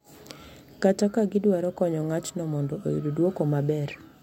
Kata ka gidwaro konyo ng’atno mondo oyud dwoko maber.